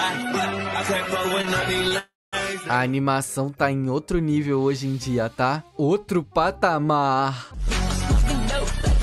A animação tá em outro nível hoje em dia, tá? Outro patamar.